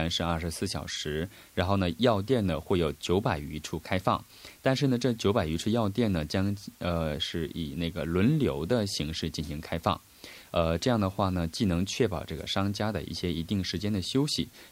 是二十四小时。然后呢，药店呢会有九百余处开放，但是呢，这九百余处药店呢将呃是以那个轮流的形式进行开放。呃，这样的话呢，既能确保这个商家的一些一定时间的休息，